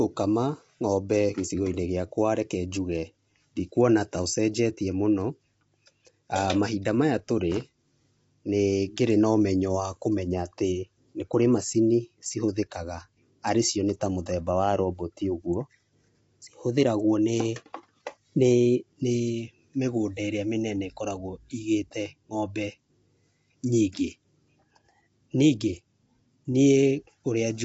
Gũkama ng'ombe gĩcigo-inĩ gĩakwa, reke njuge ndikwona ta ũcenjetie mũno, mahinda maya tũrĩ nĩ ngĩrĩ na ũmenyo wa kũmenya atĩ nĩ kũrĩ macini cihũthĩkaga arĩ cio nĩ ta mũthemba wa roboti ũguo, cihũthĩragwo nĩ, nĩ, nĩ mĩgũnda ĩrĩa mĩnene ĩkoragwo igĩte ng'ombe nyingĩ, ningĩ ũrĩa